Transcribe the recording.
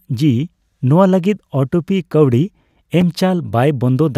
ᱡᱤᱤ ᱱᱚᱣᱟ ᱞᱟᱹᱜᱤᱫ ᱚᱴᱳᱯᱮ ᱠᱟᱹᱣᱰᱤ ᱮᱢᱪᱟᱞ ᱵᱟᱭ ᱵᱚᱱᱫᱚ